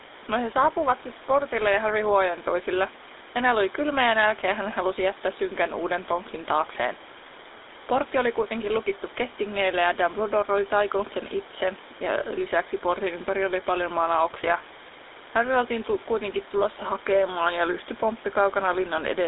No he saapuvat sitten portille ja Harry huojentui sillä – enää oli kylmä ja nälkeä hän halusi jättää synkän uuden tonksin taakseen. Portti oli kuitenkin lukittu kettingeille, ja Dumbledore oli taikonut sen itse, ja lisäksi portin ympäri oli paljon maanauksia. Harry oltiin tu- kuitenkin tulossa hakemaan ja lyhty pomppi kaukana linnan edessä